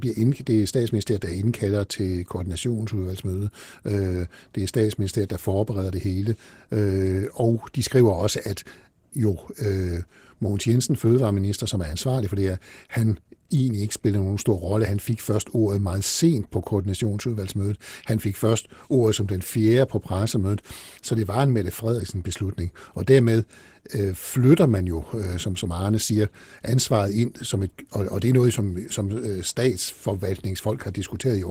bliver ind, det er statsministeriet, der indkalder til koordinationsudvalgsmøde. Øh, det er statsministeriet, der forbereder det hele. Øh, og de skriver også, at jo øh, Mogens Jensen, fødevareminister, som er ansvarlig for det her, han egentlig ikke spillede nogen stor rolle. Han fik først ordet meget sent på koordinationsudvalgsmødet. Han fik først ordet som den fjerde på pressemødet. Så det var en Mette Frederiksen beslutning. Og dermed øh, flytter man jo, øh, som, som Arne siger, ansvaret ind, som et, og, og det er noget, som, som øh, statsforvaltningsfolk har diskuteret i